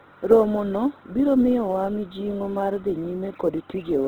romo no biro miyowa mijingo mar dhi nyime kod tije